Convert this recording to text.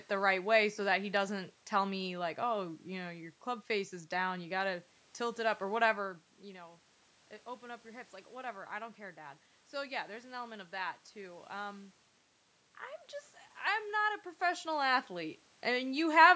the right way so that he doesn't tell me, like, oh, you know, your club face is down. You got to tilt it up or whatever, you know, uh, open up your hips, like whatever. I don't care, dad. So yeah, there's an element of that too. Um, I'm just, I'm not a professional athlete. and you have